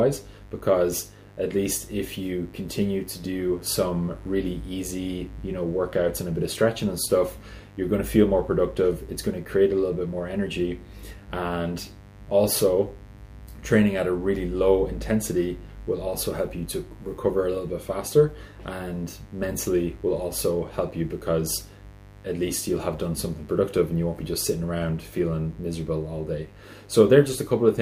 wise because at least if you continue to do some really easy, you know, workouts and a bit of stretching and stuff, you're going to feel more productive. It's going to create a little bit more energy and also training at a really low intensity will also help you to recover a little bit faster and mentally will also help you because at least you'll have done something productive and you won't be just sitting around feeling miserable all day. So they're just a couple of